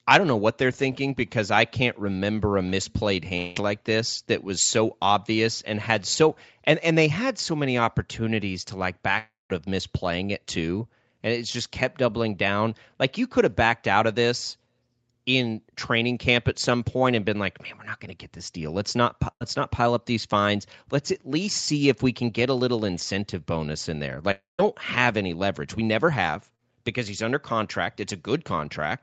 I don't know what they're thinking because I can't remember a misplayed hand like this that was so obvious and had so and and they had so many opportunities to like back of misplaying it too and it's just kept doubling down. Like you could have backed out of this in training camp at some point and been like, "Man, we're not going to get this deal. Let's not let's not pile up these fines. Let's at least see if we can get a little incentive bonus in there." Like don't have any leverage. We never have because he's under contract. It's a good contract